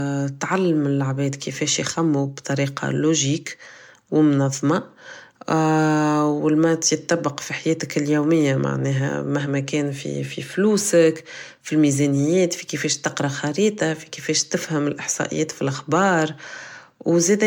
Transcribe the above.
تعلم العباد كيفاش يخمو بطريقة لوجيك و منظمة و الماط يتطبق فحياتك اليومية معناها مهما كان في فلوسك في الميزانيات في كيفاش تقرا خريطة في كيفاش تفهم الاحصائيات فالاخبار و زادا